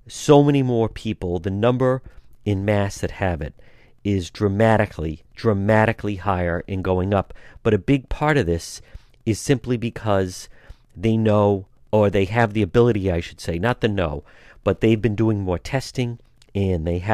so many more people. The number in mass that have it is dramatically, dramatically higher and going up. But a big part of this is simply because they know, or they have the ability, I should say, not the know, but they've been doing more testing and they have